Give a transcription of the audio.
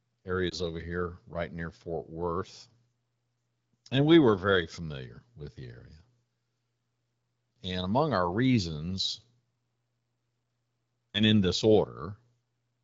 areas over here, right near Fort Worth, and we were very familiar with the area. And among our reasons, and in this order,